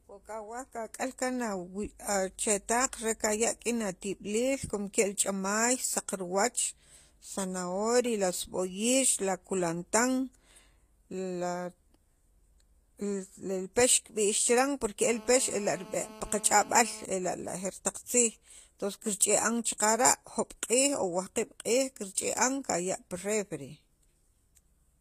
wo kawaj kak'al a wii' chetaq re kaya' rik'in atib'iliil como ke'l ch'amaay, saq riwach, zaharia, la seb'oyix, la kulantan la le pex kib'ix chiran porque el pex ela' rib'e pi qach'ab'al ela' li ajeer taq tziij kirch'ia'n xaqara' jo'oob' o wajq'iib' q'iij kirch'i'an kaya' pi refri